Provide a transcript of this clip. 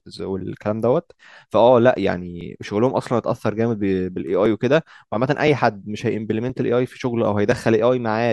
والكلام دوت فاه لا يعني شغلهم اصلا اتاثر جامد بالاي اي وكده وعامه اي حد مش هيمبلمنت الاي اي في شغله او هيدخل الاي اي معاه